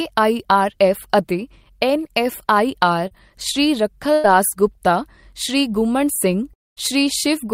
AIRF ਅਤੇ NFIR, Shri Rakhal Das Gupta, Shri Gumman Singh, Shri Shiv